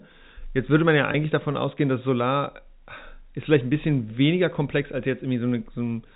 Jetzt würde man ja eigentlich davon ausgehen, dass Solar ist vielleicht ein bisschen weniger komplex, als jetzt irgendwie so, eine, so ein,